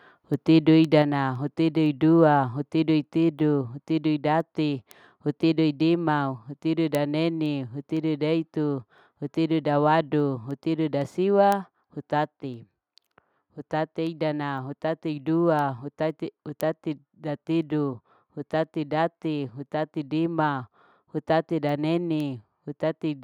Hutidu idana, hutidu ideidua, hutidu itidu, hutidu idate, hutidu idima, hutidu idaneni, hutidu daitu, hutidu dawadu, hutidu dasiwa, hutate. Hutate idana, hutate idua, hutate. hutate datidu, hutate date, hutate dima, hutate daneni, hutate